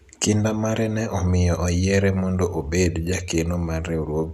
Kinda mare ne omiyo oyiere mondo obed jakeno mar riwruog